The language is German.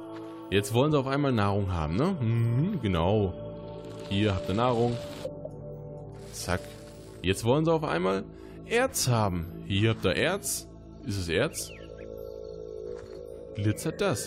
Jetzt wollen sie auf einmal Nahrung haben, ne? Mhm, genau. Hier habt ihr Nahrung. Zack. Jetzt wollen sie auf einmal Erz haben. Hier habt ihr Erz. Ist es Erz? Glitzert das?